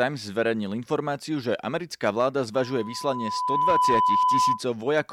Times zverejnil informáciu, že americká vláda zvažuje vyslanie 120 tisícov vojakov